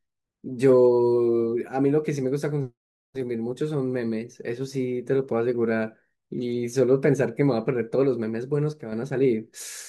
yo, a mí lo que sí me gusta consumir mucho son memes. Eso sí te lo puedo asegurar. Y solo pensar que me voy a perder todos los memes buenos que van a salir.